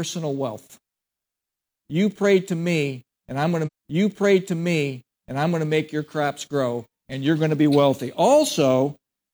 personal wealth. You pray to me, and I'm going to make your crops grow, and you're going to be wealthy. Also,